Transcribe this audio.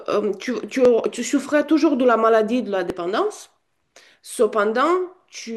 euh, tu, tu, tu souffrais toujours de la maladie de la dépendance, cependant,